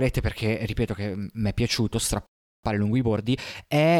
perché ripeto che mi è piaciuto strappare lungo i bordi è